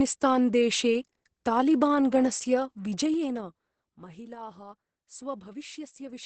अफ्घानिस्तानदेशे तालिबान् गणस्य विजयेन महिलाः स्वभविष्यस्य